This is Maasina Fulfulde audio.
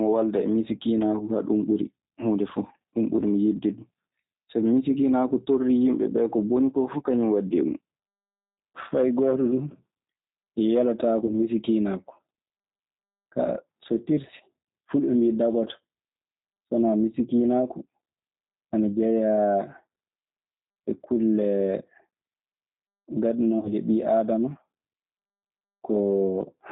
mo waldaa e misikiinaagu kaa ɗun ɓuri huunde fuu, ɗun ɓuri mi yiɗde du. Sabi misikiinaaku torlii yimɓe ɓee ko bonii koo fuu kañum waddi e mun. Fay gooto duu yelotaako misikinaaku. Kaa, so tirsi, fulɓe mbii dagoto. So wanaa misikiinaaku, ana jeyaa e kulle gaddanooje ɓii aadama ko hanaa waɗde en. Faa